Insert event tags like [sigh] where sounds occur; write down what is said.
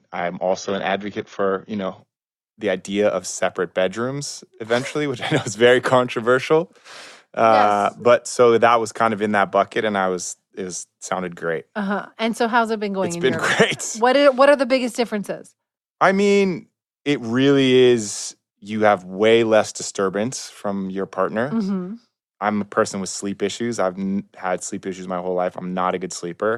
I'm also an advocate for, you know, the idea of separate bedrooms eventually, which I know is very controversial. Uh, yes. But so that was kind of in that bucket, and I was it was sounded great. Uh huh. And so how's it been going? It's been your, [laughs] great. What is, what are the biggest differences? I mean, it really is. You have way less disturbance from your partner. Mm-hmm. I'm a person with sleep issues. I've n- had sleep issues my whole life. I'm not a good sleeper,